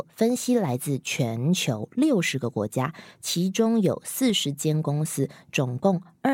分析来自全球六十个国家，其中有四十间公司，总共二